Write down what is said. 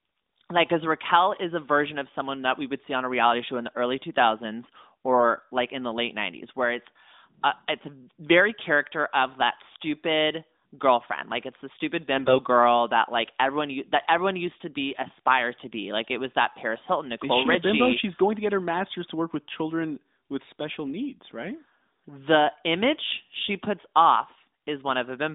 like as Raquel is a version of someone that we would see on a reality show in the early 2000s or like in the late 90s where it's uh, it's a very character of that stupid girlfriend like it's the stupid bimbo girl that like everyone that everyone used to be aspire to be like it was that Paris Hilton Nicole Richie bimbo she's going to get her masters to work with children with special needs, right? The image she puts off is one of a